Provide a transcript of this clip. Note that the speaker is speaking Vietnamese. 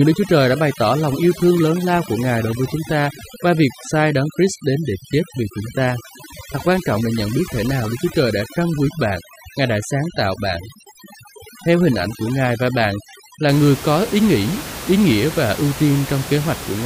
Đức Chúa Trời đã bày tỏ lòng yêu thương lớn lao của Ngài đối với chúng ta qua việc sai đấng Christ đến để chết vì chúng ta. Thật quan trọng để nhận biết thế nào Đức Chúa Trời đã trân quý bạn, Ngài đã sáng tạo bạn theo hình ảnh của Ngài và bạn là người có ý nghĩ, ý nghĩa và ưu tiên trong kế hoạch của